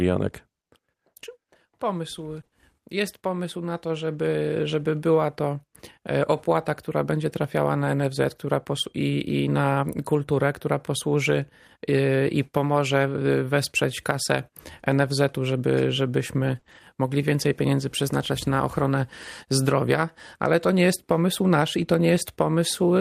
Kilianek? Pomysł. Jest pomysł na to, żeby, żeby była to E, opłata, która będzie trafiała na NFZ która i, i na kulturę, która posłuży y, i pomoże y, wesprzeć kasę NFZ-u, żeby, żebyśmy mogli więcej pieniędzy przeznaczać na ochronę zdrowia, ale to nie jest pomysł nasz i to nie jest pomysł